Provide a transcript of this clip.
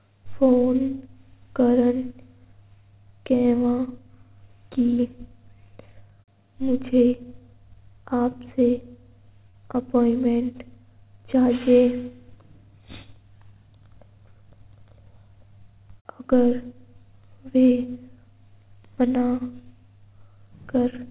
फोन कर ने कव के मं आप सा अपॉइंटमेंट चाहिए। अगर बा मना कर